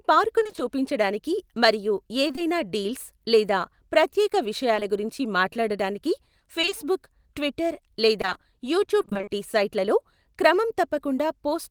పార్కును చూపించడానికి మరియు ఏదైనా డీల్స్ లేదా ప్రత్యేక విషయాల గురించి మాట్లాడటానికి ఫేస్బుక్, ట్విట్టర్ లేదా యూట్యూబ్ వంటి సైట్లలో క్రమం తప్పకుండా పోస్ట్